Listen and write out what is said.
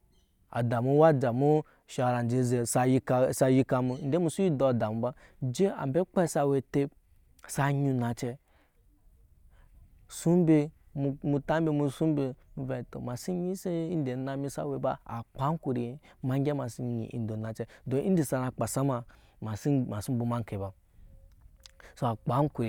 Adaa mu a jamu o shoura anje aze ende mu su nyi dɔɔ ada mu ba oje ambe akei sa we otep sa nyi nace suŋ mbe mu tap embe mu suŋ mbe mu re tɔ ema si nyi se ende ona emi sa we ba a kpaa ankuri ema gyɛp ema sin we ba a kpaa ankuri ema gyɛp ema sin ende onace don ende onace saje kpa sa ma ema si mbwoma ŋke ba so akpaa ankuri